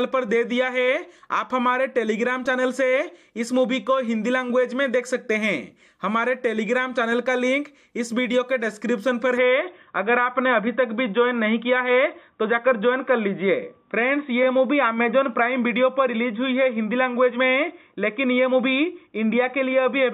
पर दे दिया है आप हमारे टेलीग्राम चैनल से इस मूवी को हिंदी लैंग्वेज में देख सकते हैं हमारे टेलीग्राम चैनल का लिंक इस वीडियो के डिस्क्रिप्शन पर है अगर आपने अभी तक भी ज्वाइन नहीं किया है तो जाकर ज्वाइन कर लीजिए फ्रेंड्स ये मूवी अमेजोन प्राइम वीडियो पर रिलीज हुई है हिंदी लैंग्वेज में लेकिन ये मूवी इंडिया के लिए अभी